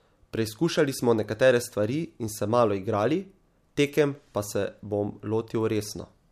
Preizkušali smo nekatere stvari in se malo igrali, tekem pa se bom lotil resno.